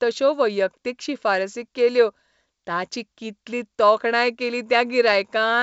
तश्यो वैयक्तीक शिफारसी केल्यो ताची कितली तोखणाय केली त्या गिरायकान!